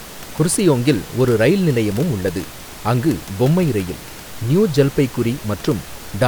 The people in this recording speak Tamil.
குர்சியோங்கில் ஒரு ரயில் நிலையமும் உள்ளது, அங்கு பொம்மை ரயில் நியூ ஜல்பைகுரி மற்றும்